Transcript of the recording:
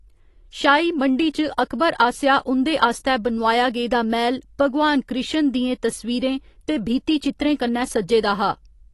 शाही मंडी च अकबर आसेआ उं'दे आस्तै बनोआया गेदा मैह्‌‌ल भगवान कृश्ण दियें तस्वीरें ते भित्तिचित्रें कन्नै सज्जे दा हा।